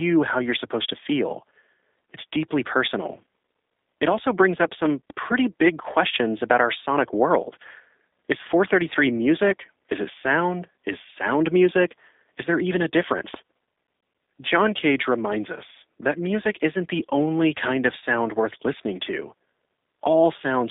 you how you're supposed to feel. It's deeply personal. It also brings up some pretty big questions about our sonic world. Is 433 music? Is it sound? Is sound music? Is there even a difference? John Cage reminds us that music isn't the only kind of sound worth listening to all sounds